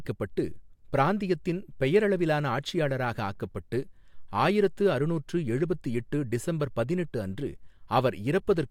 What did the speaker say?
மன்னிக்கப்பட்டு பிராந்தியத்தின் பெயரளவிலான ஆட்சியாளராக ஆக்கப்பட்டு ஆயிரத்து அறுநூற்று எழுபத்து எட்டு டிசம்பர் பதினெட்டு அன்று அவர் இறப்பதற்கு